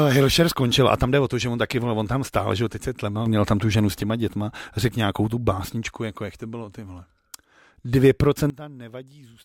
Uh, Hilšer skončil a tam jde o to, že on taky, on tam stál, že ho teď se tlemal, měl tam tu ženu s těma dětma, řekl nějakou tu básničku, jako jak to bylo, ty vole. 2% nevadí,